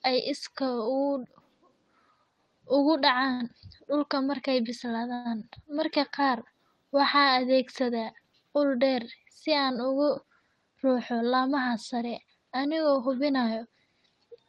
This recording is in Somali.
ay iskod ogu dhacan dhulka markay bislaadan, mararka qaar waxan adeegsada ul dheer si an ogu ruxo lamaha sare anigo hubinayo